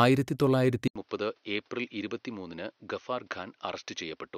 ആയിരത്തി തൊള്ളായിരത്തി മുപ്പത് ഏപ്രിൽ ഇരുപത്തിമൂന്നിന് ഗഫാർ ഖാൻ അറസ്റ്റ് ചെയ്യപ്പെട്ടു.